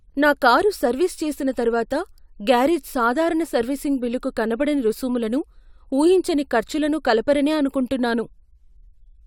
నా car service చేసిన తర్వాత గ్యారేజ్ సాధారణ సర్వీసింగ్ బిల్లుకు కనబడని రుసుములను, ఊహించని ఖర్చులను కలపరనే అనుకుంటున్నాను.